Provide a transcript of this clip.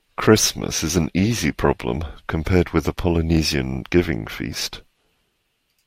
Christmas is an easy problem compared with a Polynesian giving-feast.